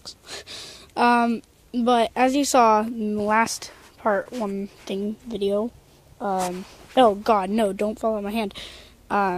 um, but as you saw in the last part one thing video, um, oh god, no, don't fall on my hand. Um,